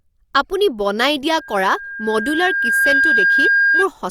আপুনি বনাই দিয়া কৰা মডুলাৰ কিচ্ছেনটো দেখি মোৰ